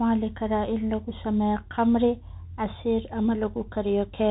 karaa in lagu sameeyo khamri, casiir, ama lagu kariyo